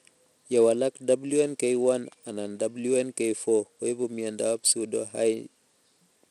Ye walak WNK1 anan WNK4 koipu miondop pseudohypoaldosteronism